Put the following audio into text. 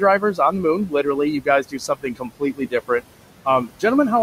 drivers on the moon. Literally, you guys do something completely different. Um, gentlemen, how